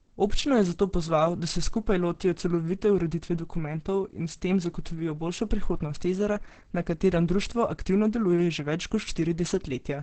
Občino je zato pozval, da se skupaj lotijo celovite ureditve dokumentov in s tem zagotovijo boljšo prihodnost jezera, na katerem društvo aktivno deluje že več kot štiri desetletja.